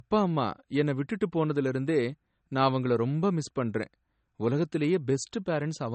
அப்பா அம்மா என்ன விட்டு போனதுல இருந்தே நான் அவங்கள ரொம்ப மிஸ் பண்றேன். உலகத்துலேயே பெஸ்ட் பேரண்ட்ஸ்